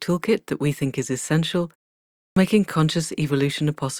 toolkit that we think is essential making conscious evolution a